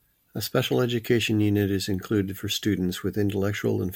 A special education unit is included for students with intellectual and